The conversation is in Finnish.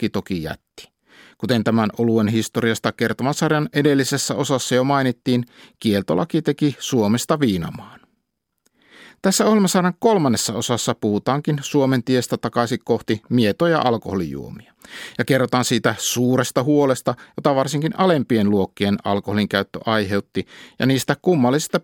toki jätti. Kuten tämän oluen historiasta kertoman sarjan edellisessä osassa jo mainittiin, kieltolaki teki Suomesta viinamaan. Tässä ohjelmasarjan kolmannessa osassa puhutaankin Suomen tiestä takaisin kohti mietoja alkoholijuomia. Ja kerrotaan siitä suuresta huolesta, jota varsinkin alempien luokkien alkoholin käyttö aiheutti, ja niistä kummallisista